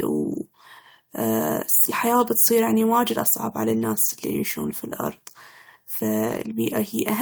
الحياة بتصير يعني وايد أصعب على الناس اللي يعيشون في الأرض. فالبيئة هي أهم